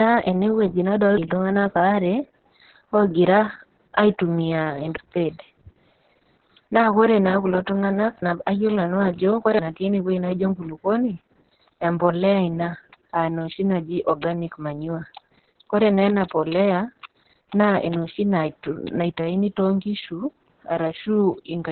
naa enewueji nadolita iltung'ana aare ogira aitumia entoki ospade, naa ore naa kulo tung'ana ayiolo nanu ajo ore natii ene naijo enkulukuoni, embolea ina a enoshi naji organic manure. Ore naa ena polea, naa enoshi naitaini toonkishu arashu